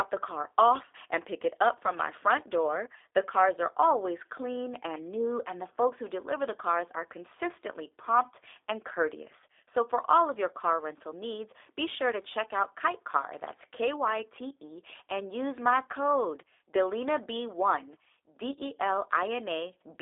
the car off and pick it up from my front door. The cars are always clean and new, and the folks who deliver the cars are consistently prompt and courteous. So, for all of your car rental needs, be sure to check out Kyte Car, that's K Y T E, and use my code DelinaB1, D E L I N A